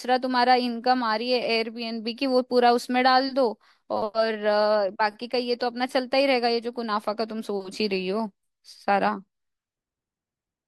तुम्हारा इनकम आ रही है एयरबीएनबी की वो पूरा उसमें डाल दो और अ, बाकी का ये तो अपना चलता ही रहेगा ये जो मुनाफा का तुम सोच ही रही हो सारा